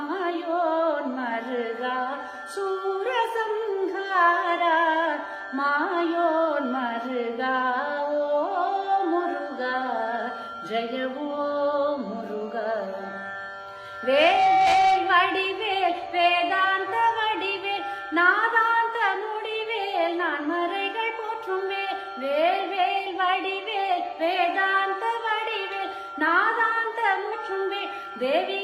सुरसंहार मर्गा सुरसंहार मायो ஜெயவோ முருகா வேல் வேல் வடிவேல் வேதாந்த வடிவேல் நாதாந்த முடிவேல் நான் மறைகள் போற்றும் வேல் வேல் வேல் வடிவேல் வேதாந்த வடிவேல் நாதாந்த போற்றும் வேல் தேவி